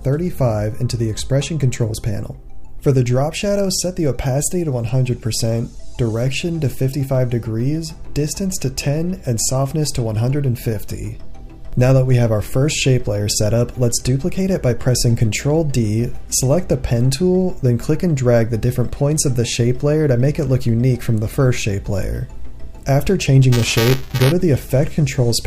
35 into the expression controls panel. For the drop shadow, set the opacity to 100%, direction to 55 degrees, distance to 10, and softness to 150. Now that we have our first shape layer set up, let's duplicate it by pressing Ctrl D, select the pen tool, then click and drag the different points of the shape layer to make it look unique from the first shape layer. After changing the shape, go to the Effect Controls